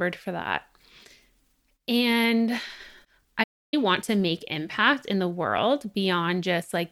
for that. And I want to make impact in the world beyond just like